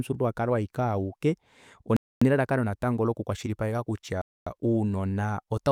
hamufyuululwakalo aike auke onelelakano natango loku kwashilipaleka kutya ounona